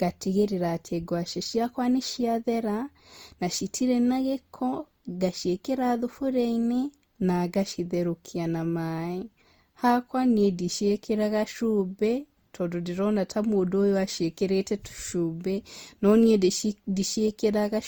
ngatigĩrĩra atĩ ngwacĩ ciakwa nĩciathera, na citirĩ na gĩko, ngaciĩkĩra thuburiainĩ, na ngacitherũkia na maĩ. Hakwa niĩ ndiciĩkĩraga cumbĩ, tondũ ndĩrona ta mũndũ ũyũ aciĩkĩrĩte cumbĩ, no niĩ ndicikĩraga